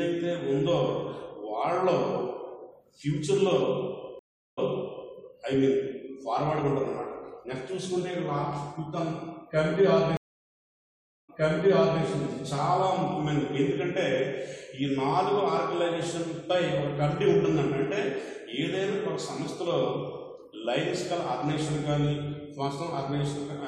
ఏదైతే ఉందో వాళ్ళు ఫ్యూచర్లో ఐ మీన్ ఫార్వర్డ్ ఉంటుందన్నమాట నెక్స్ట్ చూసుకుంటే లాస్ట్ కమిటీ ఆర్గనైజేషన్ చాలా ముఖ్యమైనది ఎందుకంటే ఈ నాలుగు ఆర్గనైజేషన్పై ఒక కమిటీ ఉంటుందంటే ఏదైనా ఒక సంస్థలో లైన్స్ కల్ ఆర్గనైజేషన్ కానీ సంస్థ ఆర్గనైజేషన్